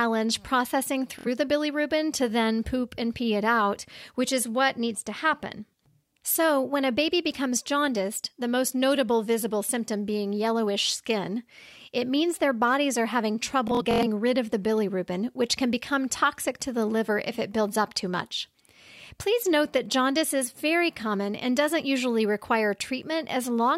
challenge processing through the bilirubin to then poop and pee it out, which is what needs to happen. So, when a baby becomes jaundiced, the most notable visible symptom being yellowish skin, it means their bodies are having trouble getting rid of the bilirubin, which can become toxic to the liver if it builds up too much. Please note that jaundice is very common and doesn't usually require treatment as long